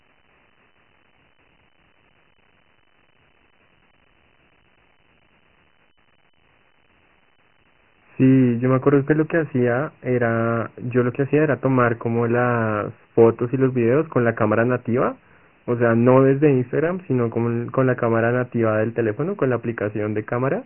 sí, yo me acuerdo que lo que hacía era, yo lo que hacía era tomar como las fotos y los videos con la cámara nativa, o sea, no desde Instagram, sino con, con la cámara nativa del teléfono, con la aplicación de cámara.